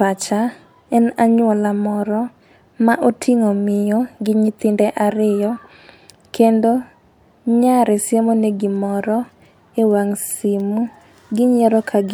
pacha en anyuola moro ma oting'o miyo gi nyithinde ariyo kendo nyare siemone gimoro e wang' simu ginyiero ka